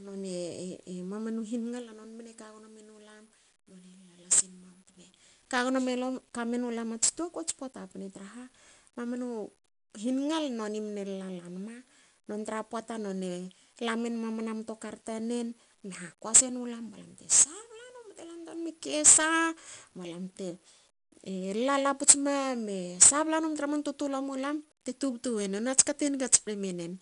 mamanu hingal. a non mne kagono menulam. Noni e lala sinma bte me kagono ka menulam ats toaku ats pota pne traha. mamanu hingal noni mne lala nma non tra pota. none lamen mamana mtokar tanen me hakoase nulam. balam te sabla num bte lan toa num i kessa. balam te lala puts ma. me sabla num traman tutulua mulam te tubtu wenen. nona ka tspne te niga menen